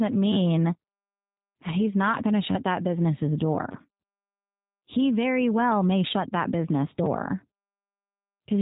mean He's not going to shut that business's door. He very well may shut that business door because